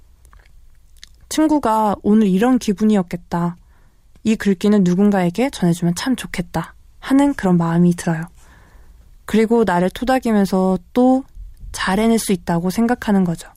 친구가 오늘 이런 기분이었겠다. 이 글귀는 누군가에게 전해주면 참 좋겠다. 하는 그런 마음이 들어요. 그리고 나를 토닥이면서 또 잘해낼 수 있다고 생각하는 거죠.